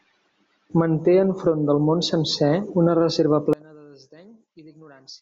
Manté enfront del món sencer una reserva plena de desdeny i d'ignorància.